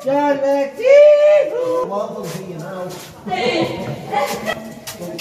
lady. You're a lady. What will be now?